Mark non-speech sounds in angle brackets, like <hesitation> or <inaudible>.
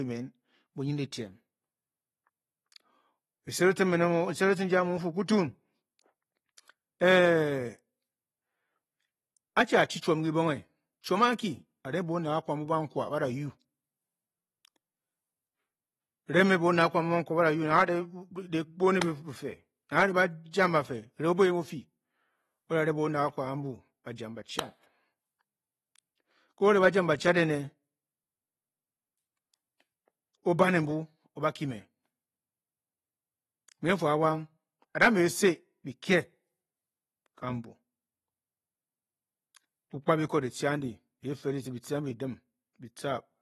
emen, bunyin-dyitiem n sed ochin ji amuu ene, nfuu ku tuun, <hesitation> a chi, a-chi chuom ki bonghe, chiom anki, a-re me bo-o nang kakwap mbuu, bankwa ba-da yuu, nang a-re dehkpo ne bufe, <noise> nang a-re bajam bafe erenghe bubuo eyen vu fii o-da re bo-o nang kakwap ambu <noise> bajam bachad, ke ore bajam bachad ene, o-ba ne mbu o-ba kue me, me n-fu-a awang, a-da mě ě-sii bi ku kanbu o-kpa biko ki tce andi, be, fe ditcě, bitcen bi-di, bitca